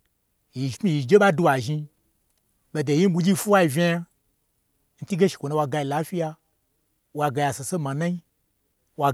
yi pmyi ye je ɓa dwu wa zhni, ɓodo nyi ɓwugyi pwuwai ɓe unya, n twu ge she kwo nu wa gayi lafyiya, wa ga ya sese manai wa